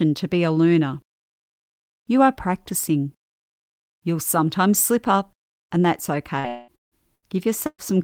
to be a learner. You are practicing. You'll sometimes slip up, and that's okay. Give yourself some